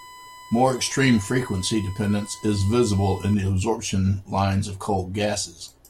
More extreme frequency-dependence is visible in the absorption lines of cold gases.